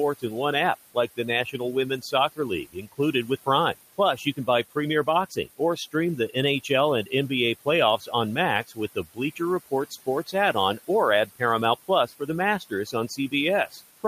in one app, like the National Women's Soccer League, included with Prime. Plus, you can buy Premier Boxing or stream the NHL and NBA playoffs on Max with the Bleacher Report Sports add on or add Paramount Plus for the Masters on CBS.